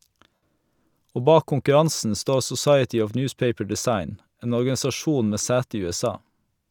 Og bak konkurransen står Society of Newspaper Design, en organisasjon med sete i USA.